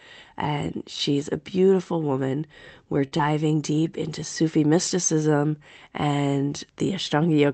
and she's a beautiful woman. We're diving deep into Sufi mysticism and the Ashtanga Yoga